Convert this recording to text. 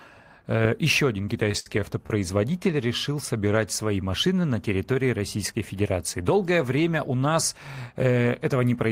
э, еще один китайский автопроизводитель решил собирать свои машины на территории Российской Федерации. Долгое время у нас э, этого не